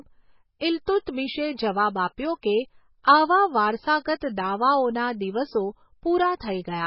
ઇલ્તુત્મિશે જવાબ આપ્યો કે આવા વારસાગત દાવાઓના દિવસો પૂરા થઈ ગયા